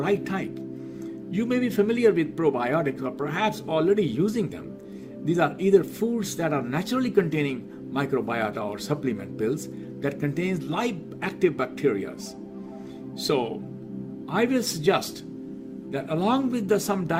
right type? You may be familiar with probiotics or perhaps already using them. These are either foods that are naturally containing microbiota or supplement pills that contains live active bacteria. So, I will suggest that along with the some